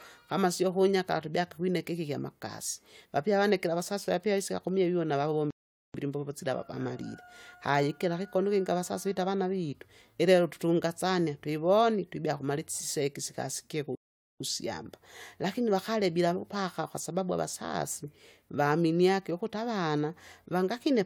kama sio kinyakara tubyake kwineke iki kyamakasi. wapya wanikira vasasi wapia visika kumie vivona vavombile imbombo sila vavamalile. haya ikila kikoni vinge avasasi vita avana vitwe, ilelo tutungasanie, twivoni twibea kumalisi siseke sikasekie kusyamba. Lakini vakale bila vupaka kwasababu avasasi, vaminiage ukuti avana, vangakine